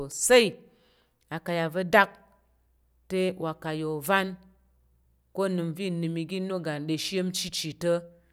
pasosai akaya ve dak te wa akaya oven ko nimvenim ige nok ga domshi iges yem cici to